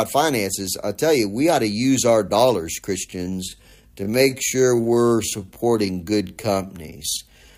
finances, I tell you, we ought to use our dollars, Christians, to make sure we're supporting good companies.